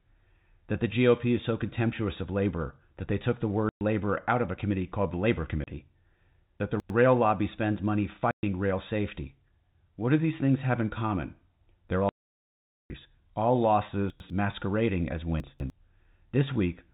that the GOP is so contemptuous of labor that they took the word labor out of a committee called the Labor Committee, that the rail lobby spends money fighting rail safety. What do these things have in common? They're all victories, all losses masquerading as wins. This week,